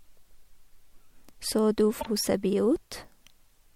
- Så du Huseby ut?